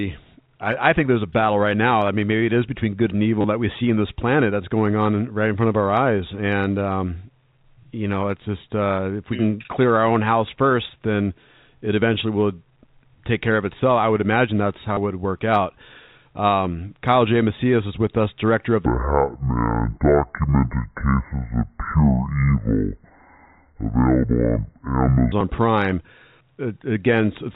I, I, think there's a battle right now. I mean, maybe it is between good and evil that we see in this planet that's going on right in front of our eyes. And, um, you know, it's just uh, if we can clear our own house first, then it eventually will take care of itself. I would imagine that's how it would work out. Um, Kyle J. Macias is with us, director of The Hat Man, documented cases of pure evil, available on Amazon Prime. Uh, again,